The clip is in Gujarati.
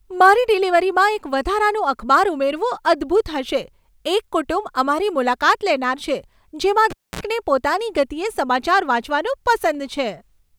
મારી ડિલિવરીમાં એક વધારાનું અખબાર ઉમેરવું અદ્ભુત હશે! એક કુટુંબ અમારી મુલાકાત લેનાર છે, જેમાં દરેકને પોતાની ગતિએ સમાચાર વાંચવાનું પસંદ છે.